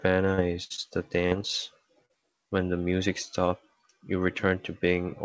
Nirvana is the dance; when the music stops, you return to being